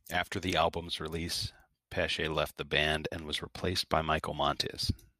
After the album's release Pesce left the band and was replaced by Michael Montes.